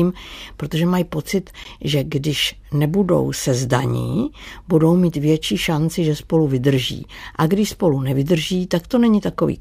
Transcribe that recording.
protože mají pocit, že když nebudou se zdaní, budou mít větší šanci, že spolu vydrží. A když spolu nevydrží, tak to není takový